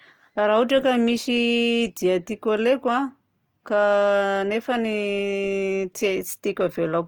Raha ohatra ka misy dia tiako haleha ka nefany tsy tiako havelako